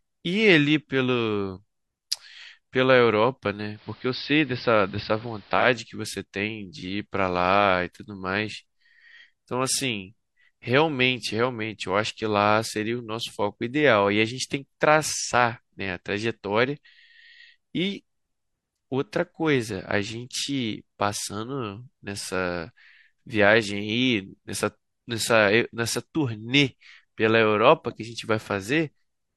ir ali pelo pela Europa, né? Porque eu sei dessa, dessa vontade que você tem de ir para lá e tudo mais. Então, assim, realmente, realmente, eu acho que lá seria o nosso foco ideal. E a gente tem que traçar, né, a trajetória. E outra coisa, a gente passando nessa viagem aí, nessa, nessa, nessa turnê pela Europa que a gente vai fazer,